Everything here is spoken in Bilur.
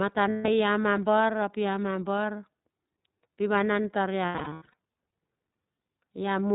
matana ia mambar ap ia mambar ap i vanan taria, ia